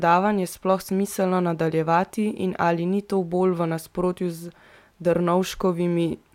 pravdanje sploh smiselno nadaljevati in ali ni to bolj v nasprotju z Drnovškovimi